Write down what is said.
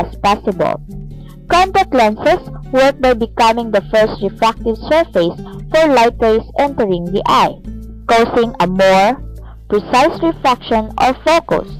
as possible. Contact lenses work by becoming the first refractive surface for light rays entering the eye, causing a more precise refraction or focus.